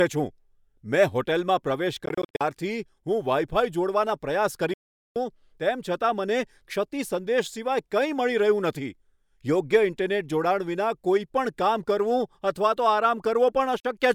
છું! મેં હોટલમાં પ્રવેશ કર્યો ત્યારથી હું વાઈ ફાઈ જોડવાના પ્રયાસ કરી છું, તેમ છતાં મને ક્ષતિ સંદેશ સિવાય કંઈ મળી રહ્યું નથી. યોગ્ય ઈન્ટરનેટ જોડાણ વિના કોઈપણ કામ કરવું અથવા તો આરામ કરવો પણ અશક્ય